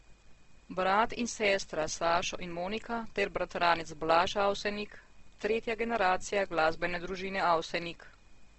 Brat in sestra Sašo in Monika ter bratranec Blaž Avsenik, tretja generacija glasbene družine Avsenik.